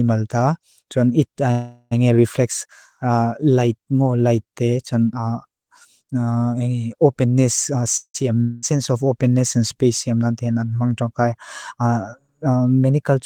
ta. Ita inge reflects. light ngo light te. Ingi siam Sense of openness and space siam lan ten. Many